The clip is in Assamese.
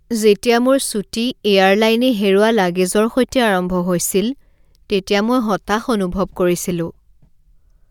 যেতিয়া মোৰ ছুটী এয়াৰলাইনে হেৰুৱা লাগেজৰ সৈতে আৰম্ভ হৈছিল, তেতিয়া মই হতাশ অনুভৱ কৰিছিলো।